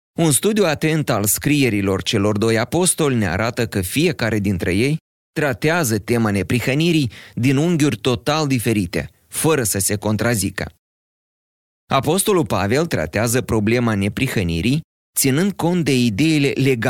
Un studiu atent al scrierilor celor doi apostoli ne arată că fiecare dintre ei tratează tema neprihănirii din unghiuri total diferite, fără să se contrazică. Apostolul Pavel tratează problema neprihănirii, ținând cont de ideile